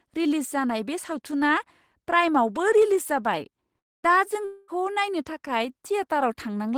Release जानाय बे सावथुना प्राइमआवबो रिलिज जाबाय। दा जों बेखौ नायनो थाखाय थिएटाराव थांनांला।